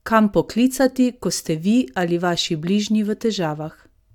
Kam poklicati, ko ste vi ali vaši bližnji v težavah?